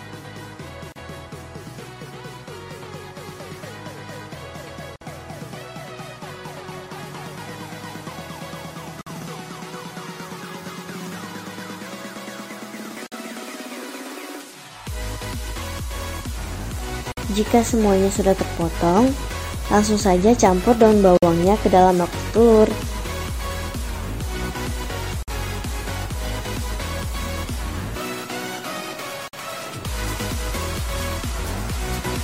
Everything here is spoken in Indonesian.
Jika semuanya sudah terpotong, langsung saja campur daun bawangnya ke dalam lokus telur.